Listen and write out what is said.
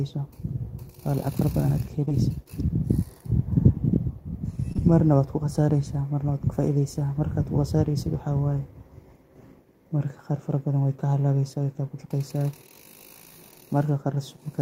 aad lacaag fara bathan kaheleyso, mar nah waad ku qasareysaa mar nah waad kafaideysaa, markaad ku qasareysiid waxaa wayee marka qar fara bathan weey ka halaweysaa, weey ka bushuqeysaa, marka qarna marka suqaa